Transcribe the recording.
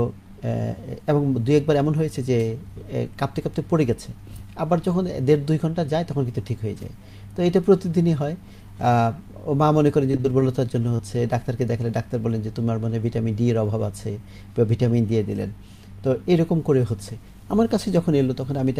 এবং দু একবার এমন হয়েছে যে কাঁপতে কাঁপতে পড়ে গেছে আবার যখন দেড় দুই ঘন্টা যায় তখন কিন্তু ঠিক হয়ে যায় তো এটা প্রতিদিনই হয় ও মা মনে করেন যে দুর্বলতার জন্য হচ্ছে ডাক্তারকে দেখালে ডাক্তার বলেন যে তোমার মনে ভিটামিন ডি এর অভাব আছে বা ভিটামিন দিয়ে দিলেন তো এরকম করে হচ্ছে আমার কাছে যখন এলো তখন আমি